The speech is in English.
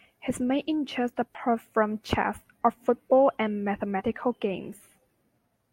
His main interest apart from chess are football and mathematical games.